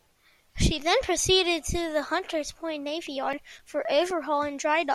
She then proceeded to the Hunters Point Navy Yard for overhaul and